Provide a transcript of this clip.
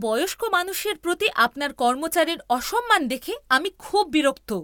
বয়স্ক মানুষের প্রতি আপনার কর্মচারীর অসম্মান দেখে আমি খুব বিরক্ত।